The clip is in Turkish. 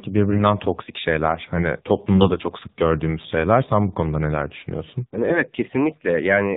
birbirinden toksik şeyler. Hani toplumda da çok sık gördüğümüz şeyler. Sen bu konuda neler düşünüyorsun? Yani evet kesinlikle yani